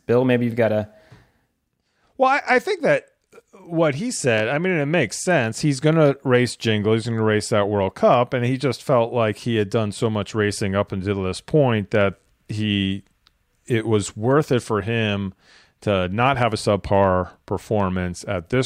Bill, maybe you've got a. Well, I, I think that what he said, I mean, it makes sense. He's going to race Jingle. He's going to race that World Cup, and he just felt like he had done so much racing up until this point that he, it was worth it for him to not have a subpar performance at this